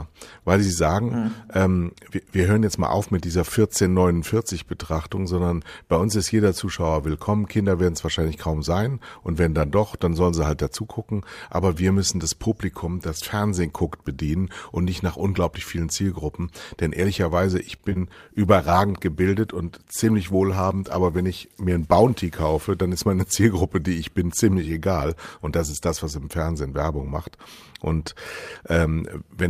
weil sie sagen, mhm. ähm, wir, wir, hören jetzt mal auf mit dieser 1449-Betrachtung, sondern bei uns ist jeder Zuschauer willkommen. Kinder werden es wahrscheinlich kaum sein und wenn dann doch, dann sollen sie halt dazu gucken. Aber wir müssen das Publikum, das Fernsehen guckt, bedienen und nicht nach unglaublich vielen Zielgruppen. Denn ehrlicherweise, ich bin überragend gebildet und ziemlich wohlhabend, aber wenn ich mir ein Bounty kaufe, dann ist meine Zielgruppe, die ich bin, ziemlich egal. Und das ist das, was im Fernsehen Werbung macht. Und ähm, wenn